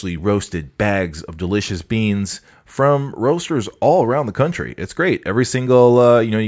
roasted bags of delicious beans from roasters all around the country. It's great. Every single, uh, you know, you